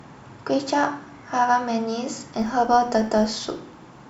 Kway Chap Harum Manis and Herbal Turtle Soup